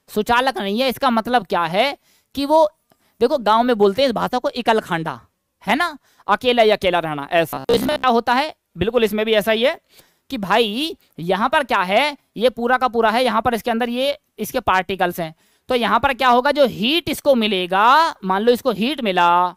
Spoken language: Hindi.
सुचालक नहीं है इसका मतलब क्या है कि वो देखो गांव में बोलते हैं इस भाषा को इकल खांडा है ना अकेला या अकेला रहना ऐसा तो इसमें क्या होता है बिल्कुल इसमें भी ऐसा ही है कि भाई यहां पर क्या है ये पूरा का पूरा है यहां पर इसके अंदर ये इसके पार्टिकल्स हैं तो यहां पर क्या होगा जो हीट इसको मिलेगा मान लो इसको हीट मिला